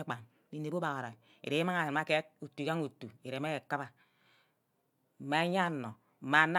mbiakpan inimi ubaghara ke imang aguma aged ke otu igaha otu ireme akiba mme ayanor, mme anor